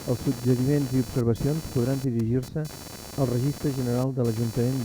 Els suggeriments i observacions podran dirigir-se al Registre General de l'Ajuntament